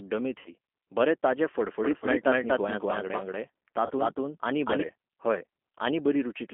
हुड्डमेथी, बरे ताजे फडफडीत मेळटात न्ही गोंयांत बांगडे, तातूंत, आनी बरें, हय, आनी बरी रुचीक